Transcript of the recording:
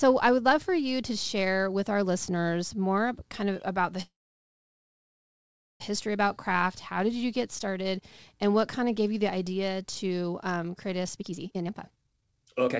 So, I would love for you to share with our listeners more kind of about the history about craft. How did you get started, and what kind of gave you the idea to um, create a speakeasy in Nampa? Okay.